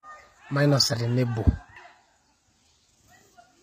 mainosa tenebo